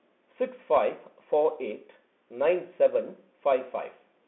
six five four eight nine seven five five